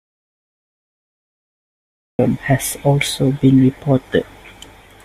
spectrum has also been reported.